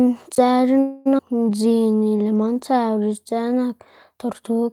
dzëc̲h̲a nak mdzin y lëꞌ man tsëwc̲h̲a sdzë nak tortug.